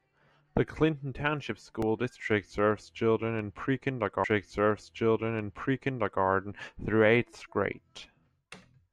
The Clinton Township School District serves children in pre-kindergarten through eighth grade.